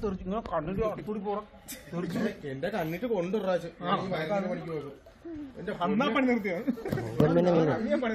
എന്റെ കണ്ണിട്ട് കൊണ്ട് എന്ന് പറഞ്ഞ